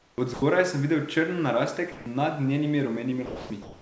Od zgoraj sem videl črn narastek nad njenimi rumenimi lasmi.